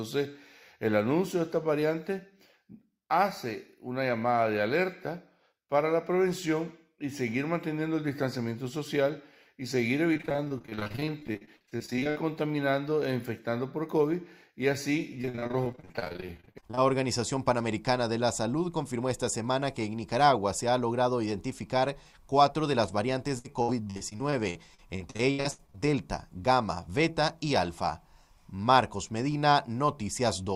Entonces, el anuncio de esta variante hace una llamada de alerta para la prevención y seguir manteniendo el distanciamiento social y seguir evitando que la gente se siga contaminando e infectando por COVID y así llenar los hospitales. La Organización Panamericana de la Salud confirmó esta semana que en Nicaragua se ha logrado identificar cuatro de las variantes de COVID-19, entre ellas Delta, Gamma, Beta y Alfa. Marcos Medina, Noticias